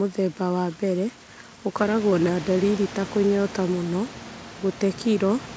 mũthemba wa mbere ũkoragwo na dariri ta kũnyota mũno, gũte kiro,